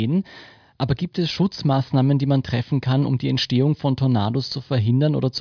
Aber gibt es Schutzmaßnahmen, die man treffen kann, um die Entstehung von Tornados zu verhindern oder